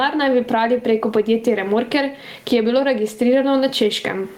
naj bi prali preko podjetja Remorker, ki je bilo registrirano na Češkem.